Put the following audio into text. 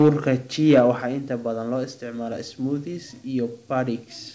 Abuurka Chia waxaa inta badan loo isticmaalaa smoothies iyo puddings.